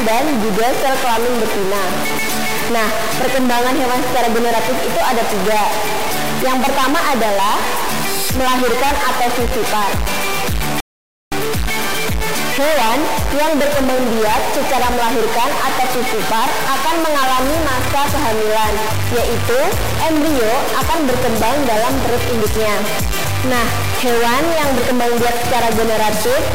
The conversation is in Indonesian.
dan juga sel kelamin betina. Nah, perkembangan hewan secara generatif itu ada tiga. Yang pertama adalah melahirkan atau vivipar. Hewan yang berkembang biak secara melahirkan atau vivipar akan mengalami masa kehamilan, yaitu embrio akan berkembang dalam perut induknya. Nah, hewan yang berkembang biak secara generatif